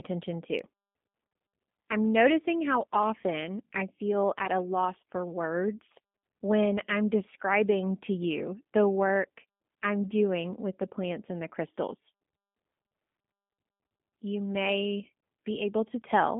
attention too. I'm noticing how often I feel at a loss for words when I'm describing to you the work I'm doing with the plants and the crystals. You may be able to tell